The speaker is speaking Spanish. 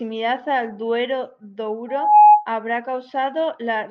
proximidad al Duero-Douro habrá causado la